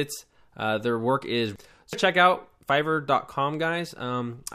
it. Uh, their work is So to check out Fiverr.com guys. Um, I